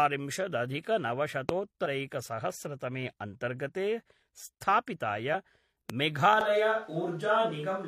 अष्टचत्वारिंशदधिकनवशतोत्तरैकसहस्रतमे अन्तर्गते स्थापिताय मेघालय ऊर्जानिगम्लिमिटेड्